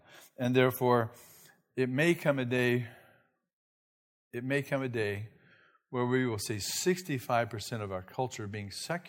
And therefore, it may come a day, it may come a day where we will see 65% of our culture being